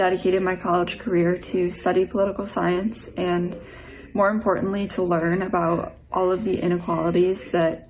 dedicated my college career to study political science, and more importantly, to learn about all of the inequalities that